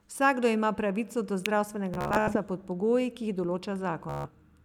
Vsakdo ima pravico do zdravstvenega varstva pod pogoji, ki jih določa zakon.